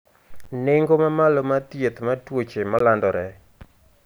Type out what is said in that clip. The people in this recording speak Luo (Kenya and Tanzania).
nengo mamalo mar thieth mar tuoche malandore.